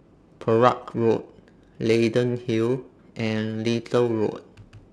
Perak Road Leyden Hill and Little Road